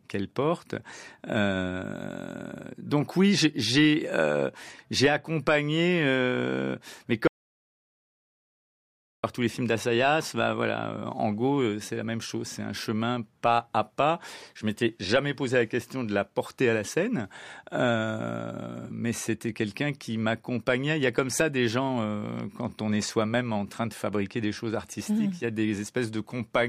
qu'elle porte. Euh, donc oui, j'ai j'ai euh, accompagné, mais comme voir tous les films d'Assayas. Bah voilà, en go, c'est la même chose. C'est un chemin pas à pas. Je m'étais jamais posé la question de la porter à la scène, mais c'était quelqu'un qui m'accompagnait. Il y a comme ça des gens quand on est soi-même en train de fabriquer des choses artistiques. Mmh. Il y a des espèces de compagnons